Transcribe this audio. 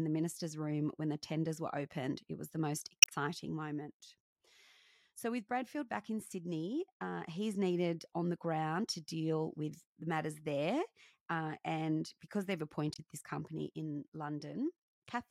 the minister's room when the tenders were opened. It was the most exciting moment. So, with Bradfield back in Sydney, uh, he's needed on the ground to deal with the matters there. Uh, and because they've appointed this company in London,